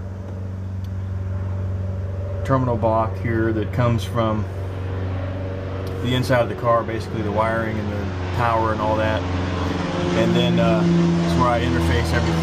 terminal block here that comes from the inside of the car, basically the wiring and the power and all that. And then uh, it's where I interface everything